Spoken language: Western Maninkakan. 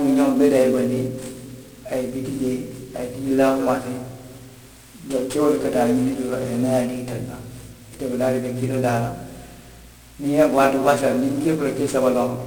wo ňeŋo dadaa i ye i bandii. i ye biti jee. a ye kili laa kumaasee. keo le ka taa ňinindiroo la, a ye naa a ye a dii itelu la. Itelu be laariŋ ne, ke kiloo laa doroŋ. kili fula, kili saba, i ka wo le laa.